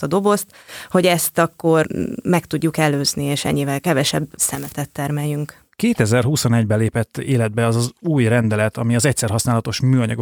a dobozt, hogy ezt akkor meg tudjuk előzni, és ennyivel kevesebb szemetet termeljünk. 2021-ben lépett életbe az az új rendelet, ami az egyszerhasználatos műanyagokat